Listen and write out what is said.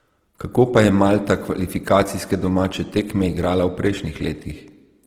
Kako pa je Malta kvalifikacijske domače tekme igrala v prejšnjih letih?